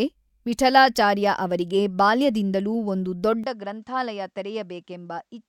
ವಿಠಲಾಚಾರ್ಯ ಅವರಿಗೆ ಬಾಲ್ಯದಿಂದಲೂ ಒಂದು ದೊಡ್ಡ ಗ್ರಂಥಾಲಯ ತೆರೆಯಬೇಕೆಂಬ